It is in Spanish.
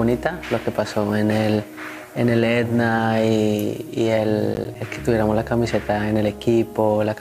bonita, lo que pasó en el en el Etna y, el, el, que tuviéramos la camiseta en el equipo, la